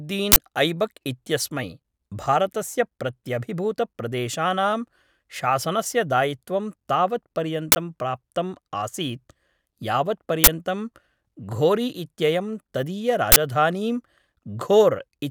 दीन् ऐबक् इत्यस्मै, भारतस्य प्रत्यभिभूतप्रदेशानां शासनस्य दायित्वं तावत् पर्यन्तं प्राप्तम् आसीत् यावत् पर्यन्तं घोरी इत्ययं तदीयराजधानीं घोर्